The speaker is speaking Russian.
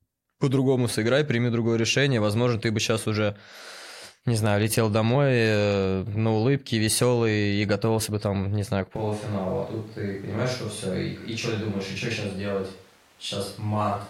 по-другому сыграй, прими другое решение. Возможно, ты бы сейчас уже, не знаю, летел домой э, на улыбке, веселый и готовился бы там, не знаю, к полуфиналу. А тут ты понимаешь, что все. И, и что ты думаешь, и что сейчас делать? Сейчас март,